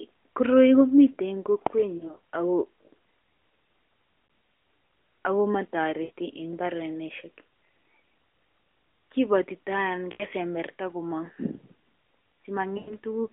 Koroi komiten en kokwenyun ako motoreti en mbarenisiek, kibotito ana kesemberta komong' simang'em tuguk